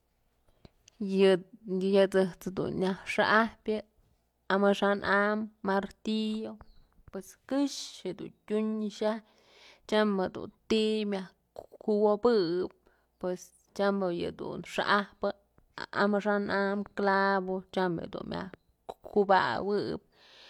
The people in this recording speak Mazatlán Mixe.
Yë ëjt's dun nyaj xa'ajpyë amaxa'an am martillo, pues këxë tyun xyaj tyam jedun ti'i myaj kuwobëp pues tyam jedun xa'ajpë amaxa'an am clavo, tyam jedun myaj kubawëp